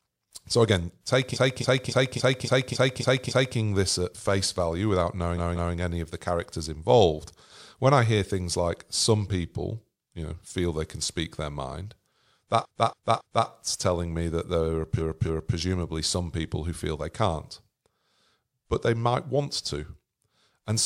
So, again, taking this at face value without knowing any of the characters involved, when I hear things like some people, you know, feel they can speak their mind, that's telling me that there are presumably some people who feel they can't, but they might want to and